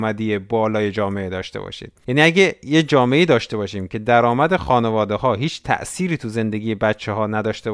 درآمدی بالای جامعه داشته باشید یعنی اگه یه جامعه داشته باشیم که درآمد خانواده ها هیچ تأثیری تو زندگی بچه ها نداشته